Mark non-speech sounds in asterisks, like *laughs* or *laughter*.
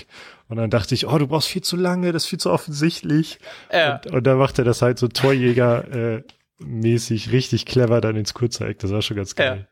Und dann dachte ich, oh, du brauchst viel zu lange, das ist viel zu offensichtlich. Ja. Und, und dann macht er das halt so Torjäger *laughs* äh, mäßig richtig clever dann ins kurze Eck. Das war schon ganz geil.